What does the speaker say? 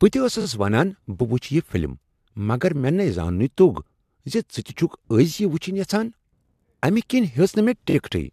تہ ٲسٕس ونان بہٕ وٕچھ یہ فلم، مگر مےٚ نے زاننُے توٚگ زِ ژٕ تہ چھکھ أزۍ یہ وٕچھنۍ یژھان، امہ کنۍ ہیٔژٕٖ نہٕ مےٚ ٹکٹٕے۔